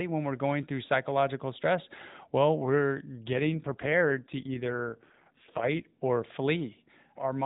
when we're going through psychological stress? Well, we're getting prepared to either fight or flee our